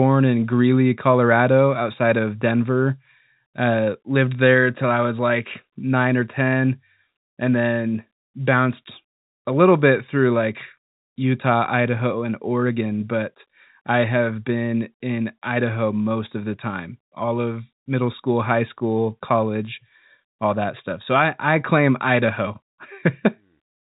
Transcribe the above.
born in Greeley, Colorado, outside of Denver. Uh, lived there till I was like nine or 10, and then bounced a little bit through like Utah, Idaho, and Oregon. But I have been in Idaho most of the time, all of middle school, high school, college, all that stuff. So I, I claim Idaho.